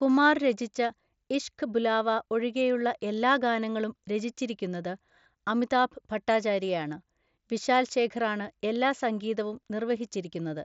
കുമാർ രചിച്ച ഇശ്ഖ് ബുലാവ ഒഴികെയുള്ള എല്ലാ ഗാനങ്ങളും രചിച്ചിരിക്കുന്നത് അമിതാഭ് ഭട്ടാചാര്യയാണ്; വിശാൽ ശേഖറാണ് എല്ലാ സംഗീതവും നിർവഹിച്ചിരിക്കുന്നത്.